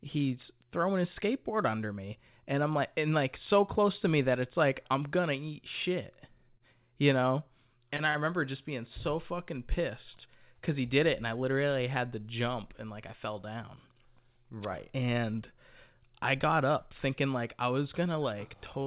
he's throwing his skateboard under me and I'm like and like so close to me that it's like I'm gonna eat shit. You know? And I remember just being so fucking pissed cuz he did it and I literally had to jump and like I fell down. Right. And I got up thinking like I was gonna like